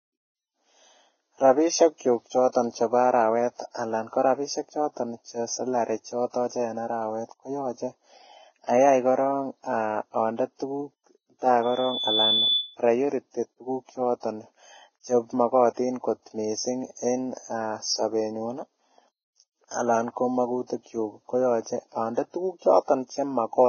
Rabishek chuk choton chebo arawet anan ko rabishek choton chesapary chatache en arawet koyache ayai koron ande tuguk ta anan priority tuguk choton chemakatin kot mising en sabenyun anan ko makutik chuk akoyache ande tuguk chemakatin